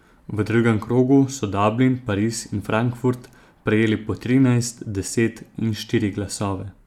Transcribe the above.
V drugem krogu so Dublin, Pariz in Frankfurt prejeli po trinajst, deset in štiri glasove.